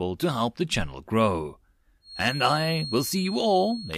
to help the channel grow. And I will see you all in